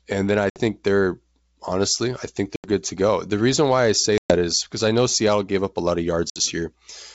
and then I think they're honestly, I think they're good to go. The reason why I say is because I know Seattle gave up a lot of yards this year.